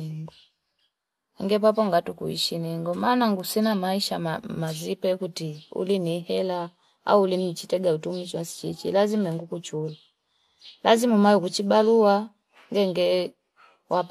nengo ningepapanga tukuishi ningo managu sina Maisha mazipe kuti ulinihela auli nichitega utumi wasichiche lazima nguku chole lazima mayo chi balua nengee